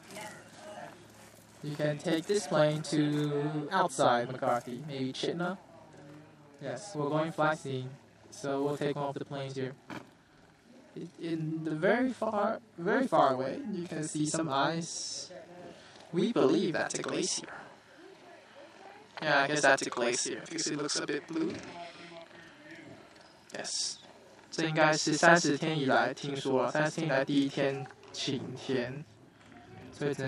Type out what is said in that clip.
You can take this plane to outside McCarthy, maybe Chitina. Yes, we're going fly so we'll take one of the planes here. In the very far, very far away, you can see some ice. We believe that's a glacier. Yeah, I guess that's a glacier because it looks a bit blue. Yes, 这应该是三十天以来听说了，三十天以来第一天晴天，所以只